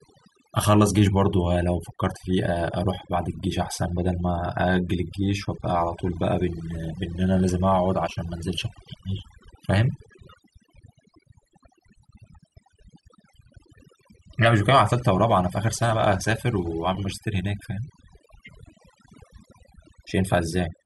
اخلص جيش برضو آه، لو فكرت فيه آه، اروح بعد الجيش احسن بدل ما اجل الجيش وابقى على طول بقى بان بان انا لازم اقعد عشان ما انزلش اخد جيش فاهم لا مش بتكلم على ثالثه ورابعه انا في اخر سنه بقى هسافر واعمل ماجستير هناك فاهم مش هينفع ازاي